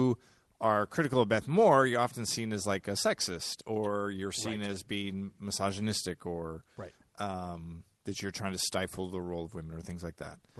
are critical of Beth Moore, you're often seen as like a sexist, or you're seen right. as being misogynistic, or right. um, that you're trying to stifle the role of women, or things like that.